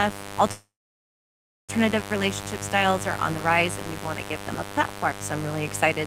Alternative relationship styles are on the rise and we want to give them a platform. So I'm really excited